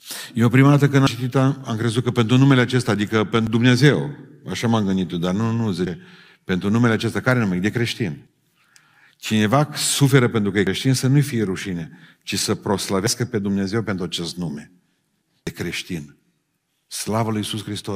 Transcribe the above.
Eu prima dată când am citit, am crezut că pentru numele acesta, adică pentru Dumnezeu, așa m-am gândit eu, dar nu, nu, zice, pentru numele acesta, care nume? De creștin. Cineva suferă pentru că e creștin să nu-i fie rușine, ci să proslavească pe Dumnezeu pentru acest nume de creștin. Slavă lui Iisus Hristos!